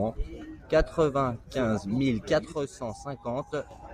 quatre-vingt-quinze mille quatre cent cinquante